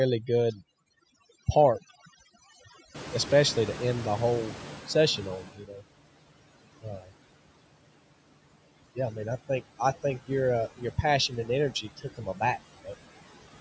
really good part, especially to end the whole session on. You know, mm-hmm. uh, yeah. I mean, I think I think your uh, your passion and energy took them aback though.